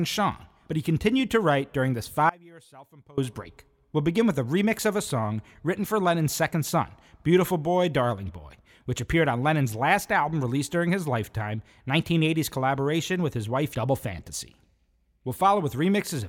Sean, but he continued to write during this five imposed break. We'll begin with a remix of a song written for Lennon's second son, Beautiful Boy, Darling Boy, which appeared on Lennon's last album released during his lifetime, 1980s collaboration with his wife Double Fantasy. We'll follow with remixes of